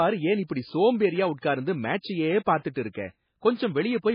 பாரு ஏன் இப்படி சோம்பேறியா உட்கார்ந்து மேட்ச்சையே பாத்துட்டு இருக்க? கொஞ்சம் வெளிய போய்